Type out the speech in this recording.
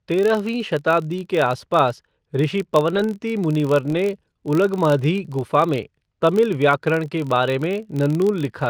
तेरहवीं शताब्दी के आसपास, ऋषि पवनंती मुनिवर ने उलगमाधी गुफा में तमिल व्याकरण के बारे में नन्नुल लिखा